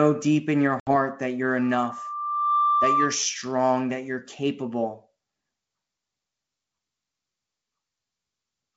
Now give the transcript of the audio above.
know deep in your heart that you're enough that you're strong, that you're capable,